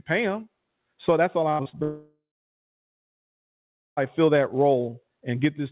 pay him. So that's all I was bringing probably fill that role and get this